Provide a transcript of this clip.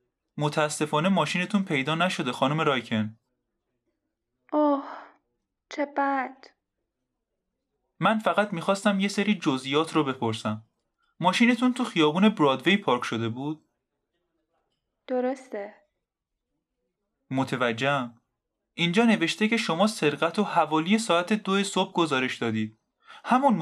متاسفانه ماشینتون پیدا نشده خانم رایکن اوه چه بد من فقط میخواستم یه سری جزئیات رو بپرسم ماشینتون تو خیابون برادوی پارک شده بود درسته متوجهم اینجا نوشته که شما سرقت و حوالی ساعت دو صبح گزارش دادید همون